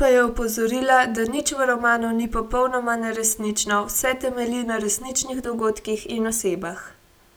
pa je opozorila, da nič v romanu ni popolnoma neresnično, vse temelji na resničnih dogodkih in osebah.